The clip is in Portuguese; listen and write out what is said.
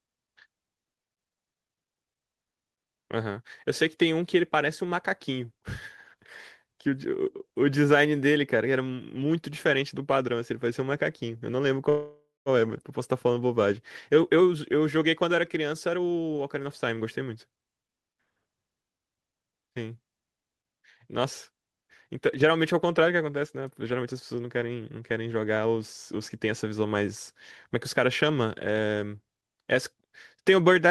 aham. Eu sei que tem um que ele parece um macaquinho. que o, de- o- o design dele, cara, era muito diferente do padrão, assim, ele parecia um macaquinho. Eu não lembro qual é, mas eu posso estar falando bobagem. Eu, eu, eu joguei quando era criança, era o Ocarina of Time, gostei muito. Sim. Nossa. Então, geralmente é o contrário que acontece, né? Geralmente as pessoas não querem, não querem jogar os, os que têm essa visão mais. Como é que os caras chamam? É... Tem o Bird Eye,